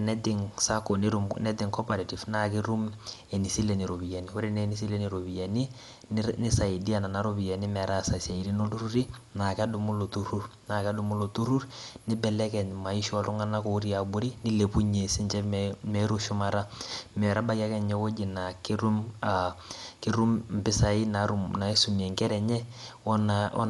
tenejing sacos naa ketumi eneisilen iropiyiani ore eneisilen ninche iropiyiani neisaidia nena ropiyiani metaasa naa kedumu nena ropiyiani lelo tururi neibelekeny maisha oltng'anak otiii aborie neilepunyue meetu sii ninche shumata metabaiki ewueji naa keetum impisai naisumie inkira enye